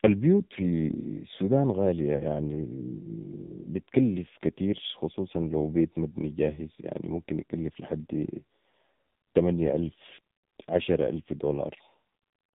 البيوت في السودان غالية يعني بتكلف كتير خصوصا لو بيت مبني جاهز يعني ممكن يكلف لحدي تمنيه ألف عشره ألف دولار